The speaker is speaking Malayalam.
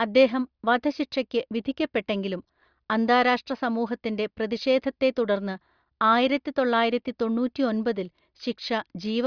അദ്ദേഹം വധശിക്ഷയ്ക്ക് വിധിക്കപ്പെട്ടെങ്കിലും അന്താരാഷ്ട്ര സമൂഹത്തിന്റെ പ്രതിഷേധത്തെത്തുടർന്ന് ആയിരത്തിതൊള്ളായിരത്തിതൊണ്ണൂറ്റിഒന്‍പതില്‍ ശിക്ഷ